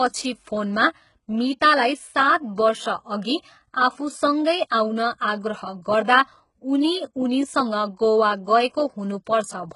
पछि फोनमा मीतालाई सात वर्षअघि आफूसँगै आउन आग्रह गर्दा उनी उनीसँग गोवा गएको हुनुपर्छ